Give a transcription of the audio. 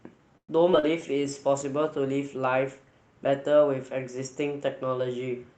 don't believe it's possible to live life better with existing technology